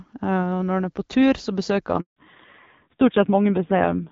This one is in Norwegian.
Og når en er på tur, så besøker en stort sett mange museum.